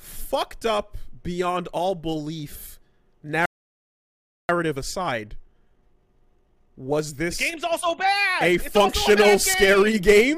fucked up beyond all belief, narrative aside, was this the game's also bad? A it's functional a bad game. scary game?